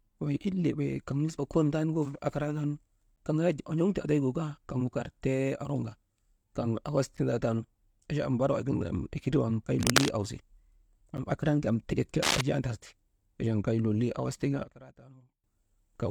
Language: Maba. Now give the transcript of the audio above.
wey ilee be kaŋ misil okondaataanu gobul akaraataanu kaŋ yak jaa on̰oŋ tee adaygu kaa, kaŋ kar tee orŋoka kaŋ awas tindaa taanu, achan bar waagunu am ekeri kay lolii awsi, am akara tanu, am teket ke lolii andasndi, achan kay lolii awas tika akaraatan nu, kaŋ